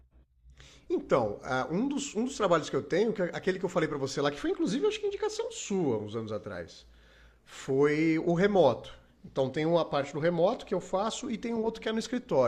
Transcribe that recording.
Então, ah, um dos, um dos trabalhos que eu tenho, que é aquele que eu falei pra você lá, que foi inclusive acho que indicação sua uns anos atrás, foi o remoto. Então tem uma parte do remoto que eu faço e tem um outro que é no escritório.